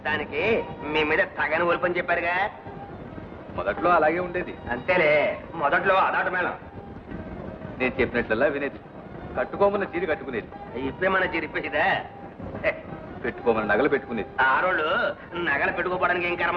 దానికి మీ మీద తగని ఒలిపని చెప్పారుగా మొదట్లో అలాగే ఉండేది అంతేలే మొదట్లో అదాట మేడం నేను చెప్పినట్లల్లా వినేది కట్టుకోమన్న చీర కట్టుకునేది ఇప్పేమన్నా చీర ఇప్పేసిదా పెట్టుకోమని నగలు పెట్టుకునేది రోజు నగలు పెట్టుకోపోవడానికి ఏం కరమో